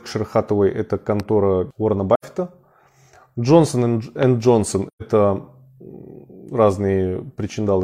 Berkshire Hathaway – это контора Уоррена Баффета. Джонсон Джонсон это разные причиндалы